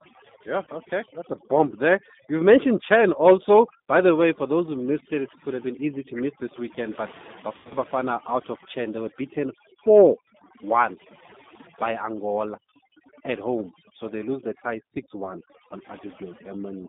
Yeah, okay. That's a bomb there. You've mentioned CHAN also. By the way, for those who missed it, it could have been easy to miss this weekend, but Bafana Bafana out of CHAN. They were beaten 4 1 by Angola at home. So they lose the tie 6 1 on aggregate. Helman